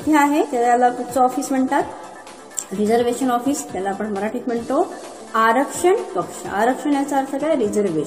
तिथे आहे त्याला कुठचं ऑफिस म्हणतात रिझर्वेशन ऑफिस त्याला आपण मराठीत म्हणतो आरक्षण कक्ष आरक्षण याचा अर्थ काय रिझर्वेशन